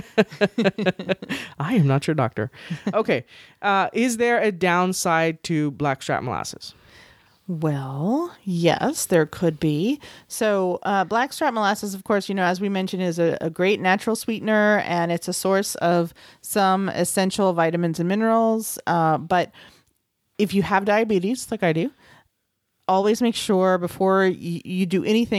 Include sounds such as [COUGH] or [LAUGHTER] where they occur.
internet. [LAUGHS] I am not your doctor. Okay, uh, is there a downside to blackstrap molasses? Well, yes, there could be. So, uh, blackstrap molasses, of course, you know, as we mentioned, is a, a, great natural sweetener and it's a source of some essential vitamins and minerals. Uh, but if you have diabetes, like I do, always make sure before you, you do anything